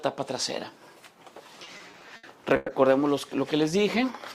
tapa trasera. Recordemos lo que les dije.